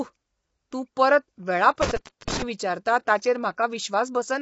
उह, तूं परत वेळापत्रकाविशीं विचारता ताचेर म्हाका विश्वास बसना!